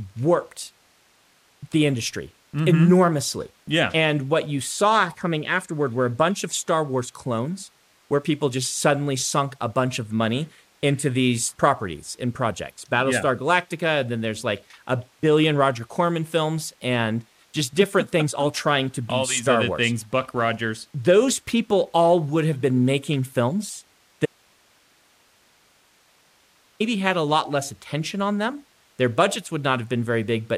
warped the industry mm-hmm. enormously. Yeah. And what you saw coming afterward were a bunch of Star Wars clones where people just suddenly sunk a bunch of money into these properties and projects. Battlestar yeah. Galactica, and then there's like a billion Roger Corman films and just different things all trying to be all these Star other Wars. things. Buck Rogers. Those people all would have been making films that maybe had a lot less attention on them their budgets would not have been very big, but